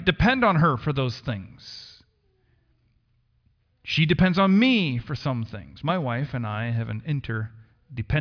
depend on her for those things. She depends on me for some things. My wife and I have an interdependent